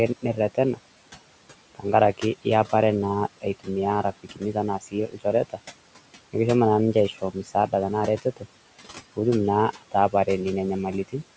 niretena teng'araki iapare naa aitumiya rafikini tanaa sii ilchoreta mikishomo naa si ninche aichoo msaada tanaa ereteto piitum naa ataapare nenia inyamalitin